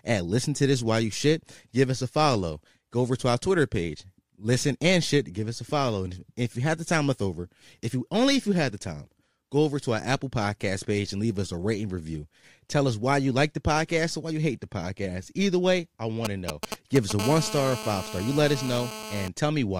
at Listen to This While You Shit. Give us a follow. Go over to our Twitter page. Listen and shit. Give us a follow. And if you had the time left over, if you only if you had the time, go over to our Apple Podcast page and leave us a rating review. Tell us why you like the podcast or why you hate the podcast. Either way, I want to know. Give us a one star or five star. You let us know and tell me why